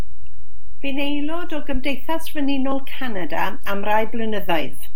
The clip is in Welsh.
Bu'n aelod o Gymdeithas Frenhinol Canada am rai blynyddoedd.